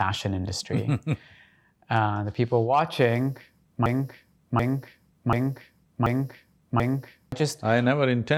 fashion industry. uh, the people watching might just. I never